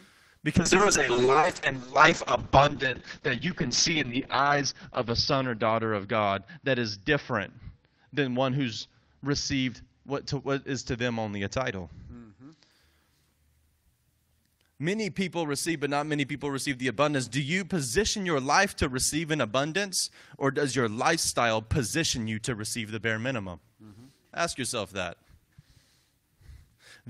because there is a life and life abundant that you can see in the eyes of a son or daughter of God that is different than one who's received what, to, what is to them only a title. Mm-hmm. Many people receive, but not many people receive the abundance. Do you position your life to receive an abundance, or does your lifestyle position you to receive the bare minimum? Mm-hmm. Ask yourself that.